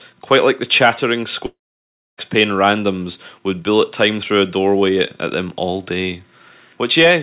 quite like the chattering, square Payne randoms, would bullet time through a doorway at, at them all day. Which, yeah,